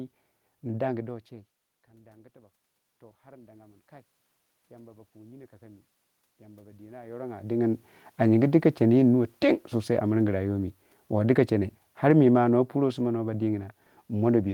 ndangi do chei ka dangu tubbag to ar ndanga min kai yamba ba puyinnou kaka mi yamba ba dina a yoranga dingin a yinge dikachenne wun nuwa teng sosai rayuwa mi woo dikachenne ar mima no purwei simma nobadigina nmodobu yii